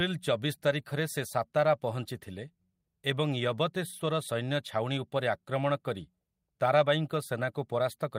ଚବିଶ ତାରିଖରେ ସେ ସାତାରା ପହଞ୍ଚିଥିଲେ ଏବଂ ୟବତେଶ୍ୱର ସୈନ୍ୟ ଛାଉଣୀ ଉପରେ ଆକ୍ରମଣ କରି ତାରାବାଈଙ୍କ ସେନାକୁ ପରାସ୍ତ